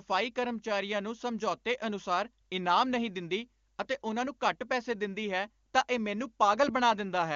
ਸਫ਼ਾਈ ਕਰਮਚਾਰੀਆਂ ਨੂੰ ਸਮਝੌਤੇ ਅਨੁਸਾਰ ਇਨਾਮ ਨਹੀਂ ਦਿੰਦੀ ਅਤੇ ਉਨ੍ਹਾਂ ਨੂੰ ਘੱਟ ਪੈਸੇ ਦਿੰਦੀ ਹੈ ਤਾਂ ਇਹ ਮੈਨੂੰ ਪਾਗਲ ਬਣਾ ਦਿੰਦਾ ਹੈ